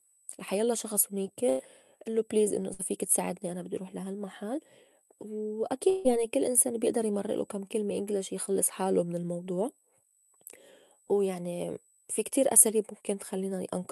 لا حيلّا شخص هونيكة ئلّو please إنّو إذا فيكي تساعدني أنا بدّي روح لا هالمحل و أكيدة يعني كل إنسان بيئدر يمرُئلو كم كلمة english يخلّص حالو من الموضوع ويعني في كتير أساليب مُمكن تخلّينا